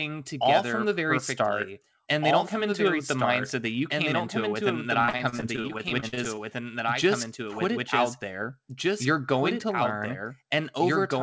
together perfectly, all from the very start. And they don't come into it with the mindset that you came into it with and that I come into it with, which is just put it out there. You're going to learn. And over